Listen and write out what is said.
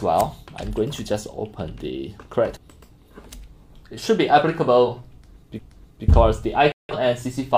well. I'm going to just open the character It should be applicable because the iClone and CC5,